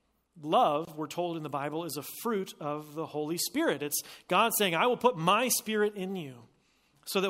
love, we're told in the Bible, is a fruit of the Holy Spirit. It's God saying, I will put my spirit in you. So that